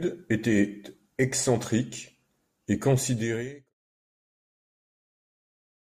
étaient excentriques et considérées comme bizarres.